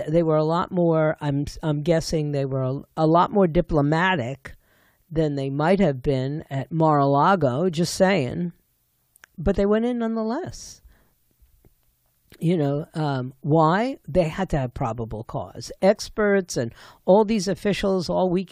they were a lot more I'm I'm guessing they were a, a lot more diplomatic than they might have been at Mar-a-Lago, just saying. But they went in nonetheless. You know, um, why? They had to have probable cause. Experts and all these officials all weekend